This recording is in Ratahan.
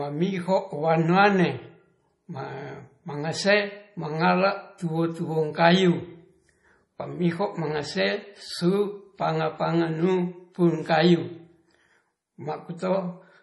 mamiho wanane maa mangese mangale tuhotuhong kayu, pamiho mangase su pangapanganu pun kayu, makuto